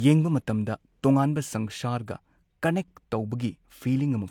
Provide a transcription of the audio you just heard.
ꯌꯦꯡꯕ ꯃꯇꯝꯗ ꯇꯣꯉꯥꯟꯕ ꯁꯪꯁꯥꯔꯒ ꯀꯟꯅꯦꯛ ꯐꯥꯎꯈꯤ ꯐꯤꯂꯤꯡ ꯑꯃ